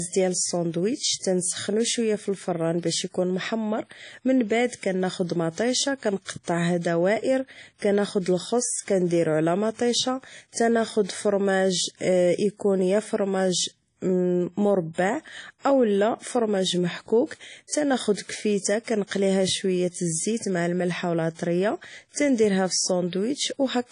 ديال السندويتش كنسخنو شوية فالفران باش اكون محمر من بعد كناخد مطيشة كنقطعها دوائر كناخد الخص كنديرو على ماطيشة تاناخد فرماج اكون يا فرماج مربع او لا فرماج محكوك تناخد كفيتة كنقليها فشوية الملحة و العطرية تنديرها فالشندويتش و هكا